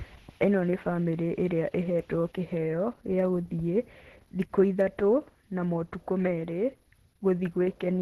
ĩno nĩ bamĩrĩ ĩrĩa ĩhetwo kĩheo gĩa gũthiĩ thikũ ithatũ na motuko merĩ, gũthiĩ gwĩkenia